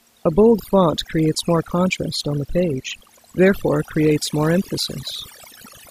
A bold font creates more contrast on the page, therefore creates more emphasis.